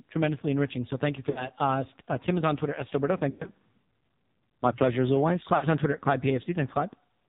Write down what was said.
tremendously enriching. So thank you for Uh, uh, Tim is on Twitter, Stillberto. Thanks, Tim. My pleasure as always. Clive's on Twitter, Clive PFC. Thanks, Clive.